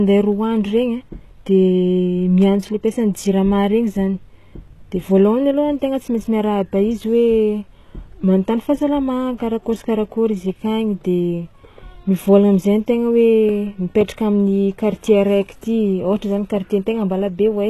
mandeha roa andro regny ai de miantso le mpiasan'ny jirama regny zany de voalôhany alôha an-tegna tsy maintsy miarahaba izy hoe manontany fahasalamagna karakôry sy karakôry izy akagny de mivôlagna am'zay an-tegna hoe mipetraka amin'ny kartie araiky ôhatra zany kartie an-tegna Ambalabe ouest